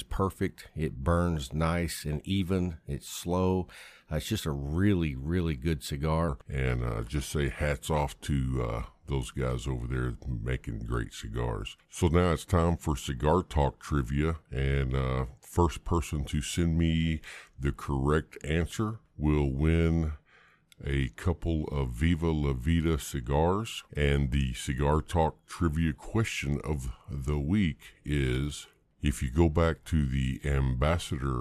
perfect. It burns nice and even. It's slow. Uh, it's just a really, really good cigar. And uh, just say hats off to uh, those guys over there making great cigars. So now it's time for cigar talk trivia. And uh, first person to send me the correct answer will win a couple of Viva La Vida cigars. And the cigar talk trivia question of the week is if you go back to the ambassador